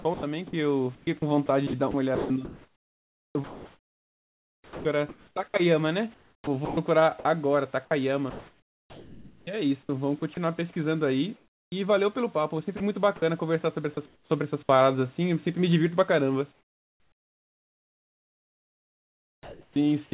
Japão também, que eu fiquei com vontade de dar uma olhada no. Eu vou procurar Takayama, né? Vou, vou procurar agora, Takayama. E e é isso, vamos continuar pesquisando aí. E valeu pelo papo, sempre muito bacana conversar sobre essas, sobre essas paradas assim, eu sempre me divirto pra caramba. Sim, sim,